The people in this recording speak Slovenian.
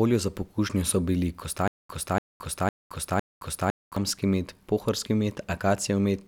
voljo za pokušnjo so bili kostanjev damski med, pohorski med, akacijev med,